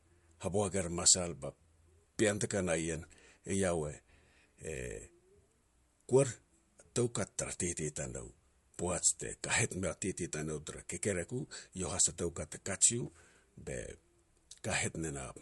haboak er a masal ba pean te ka na ien, eiau e re kuer a toukat tara titi tanou, poaj te kahat mea titi tanou, te kekerek u eiau has a toukat te katsiu, be kahet meiau a